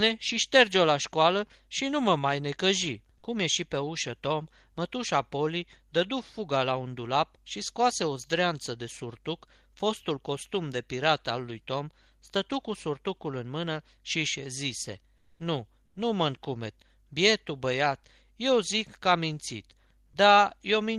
și șterge-o la școală și nu mă mai necăji. Cum ieși pe ușă Tom, mătușa Poli dădu fuga la un dulap și scoase o zdreanță de surtuc, fostul costum de pirat al lui Tom, stătu cu surtucul în mână și își zise, Nu, nu mă încumet, bietul băiat, eu zic că a mințit. Da, e o